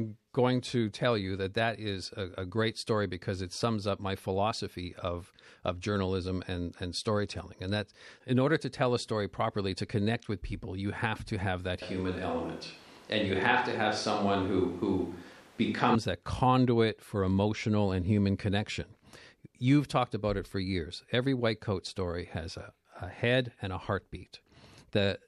I'm going to tell you that that is a, a, great story because it sums up my philosophy of of journalism and and storytelling. And that in order to tell a story properly, to connect with people, you have to have that human element, and you have to have someone who who becomes that conduit for emotional and human connection you've talked about it for years. Every white coat story has a, a head and a heartbeat. The